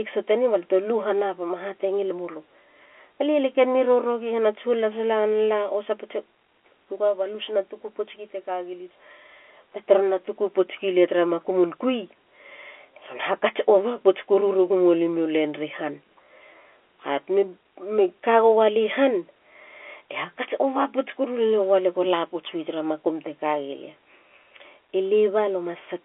biksot eni balto lu hanapima ha te ngilimulu. Alia le ken mi roro gi hanats huol ats lan la. osa pouts egowa balus na tuku pouts gi te kagi lia tsiom. poata teron na tuku pouts gilia tara makumun kui. lie ron hakats ova pouts koru regumo limio len ri han. Ba temi kagowa li han le hakats ova pouts koru len negowa lie go la pouts wu tara makum tekagi lia. i li ba luma sot